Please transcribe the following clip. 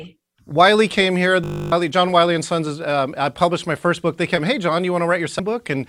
so, Wiley came here. Wiley, John Wiley and Sons. Is, um, I published my first book. They came, hey John, you want to write your second book? And